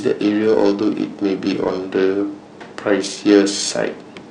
the area although IT may be on the pricier side